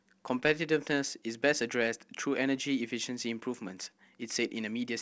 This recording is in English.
competitiveness is best addressed through energy efficiency improvement it said in a media